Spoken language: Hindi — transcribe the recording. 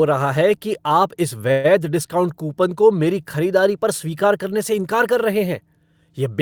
रहा कि आप इस वैध डिस्काउंट कूपन को मेरी खरीदारी पर स्वीकार करने से इंकार कर रहे हैं। यह